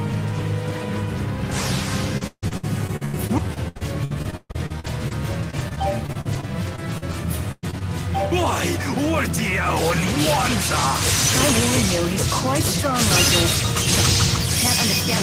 Why Wardia on Wanda? I warn you, he's quite strong like this. Can't understand